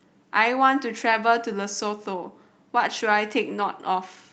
I want to travel to Lesotho what should I take note of